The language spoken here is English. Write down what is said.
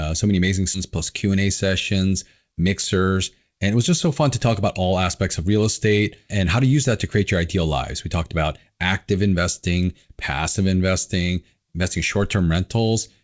uh, so many amazing sessions, plus Q&A sessions, mixers, and it was just so fun to talk about all aspects of real estate and how to use that to create your ideal lives. We talked about active investing, passive investing, investing short-term rentals.